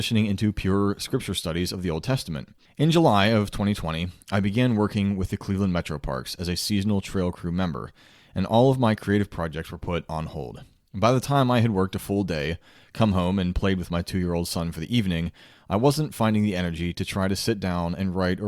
into pure scripture studies of the Old Testament. In July of 2020, I began working with the Cleveland Metro Parks as a seasonal trail crew member, and all of my creative projects were put on hold. By the time I had worked a full day, come home, and played with my two year old son for the evening, I wasn't finding the energy to try to sit down and write or